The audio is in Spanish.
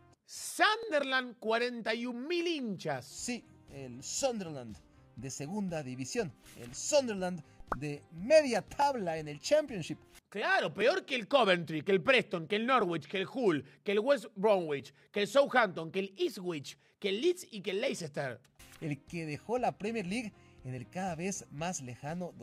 Sunderland 41 mil hinchas. Sí, el Sunderland de segunda división. El Sunderland de media tabla en el Championship. Claro, peor que el Coventry, que el Preston, que el Norwich, que el Hull, que el West Bromwich, que el Southampton, que el Eastwich, que el Leeds y que el Leicester. El que dejó la Premier League en el cada vez más lejano